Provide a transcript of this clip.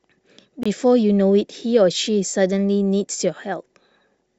before you know it he or she suddenly needs your help